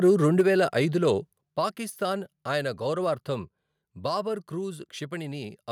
రెండువేల ఐదులో, పాకిస్తాన్ ఆయన గౌరవార్థం బాబర్ క్రూజ్ క్షిపణిని